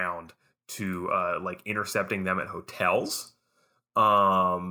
around to uh, like intercepting them at hotels. Um,